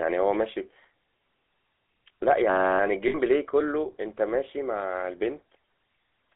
يعني هو ماشي لا يعني الجيم بلاي كله انت ماشي مع البنت